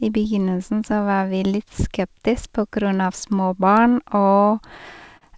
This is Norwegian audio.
I begynnelsen så var vi litt skeptisk på grunn av små barn og